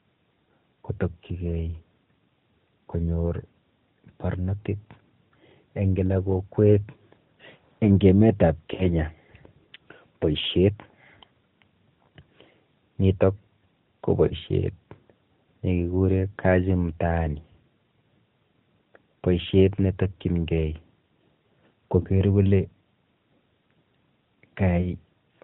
kotokchigei konyor barnotik eng kila kokwet eng emet ap Kenya boishet nitok ko boishet nekikuren kazi mtaani boishet netokchingei koker kole kayai